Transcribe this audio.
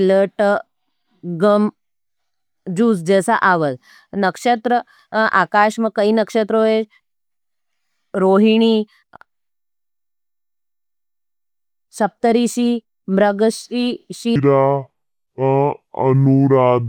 बेलट, गम, जूस जैसा आवल। नक्षत्र, आकाश में कई नक्षत्र होई, रोहिणी, सप्तरिशी, म्रगशी, शीरा, अनूराधा,